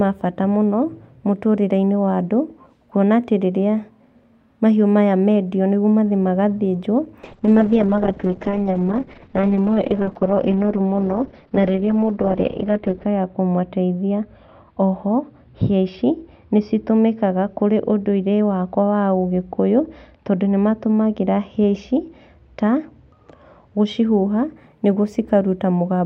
ma bata mũno mũtũũrĩreinĩ wa andũ. Kuona atĩ rĩrĩa mahiũ maya mendio nĩguo mathiĩ magathĩnjwo, nĩ mathiaga magatuĩka nyama, na nyama ĩyo ĩkoragwo ĩĩ noru mũno, na rĩrĩa mũndũ arĩa ĩgatuĩka ya kũmũteithia. Oho hĩa ici nĩ citũmĩkaga kũrĩ ũndũirĩ wakwa wa Ũgĩkũyũ tondũ nĩ matũmagĩra hĩa ici ta gũcihuha nĩguo cikaruta mũgambo